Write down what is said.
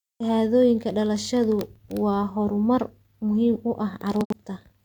Shahaadooyinka dhalashadu waa horumar muhiim u ah carruurta.